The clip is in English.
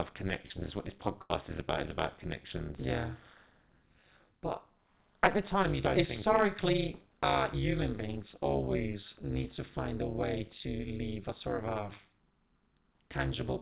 connections. is what this podcast is about. Is about connections. Yeah. But at the time, you don't. Historically, uh, human beings always need to find a way to leave a sort of a tangible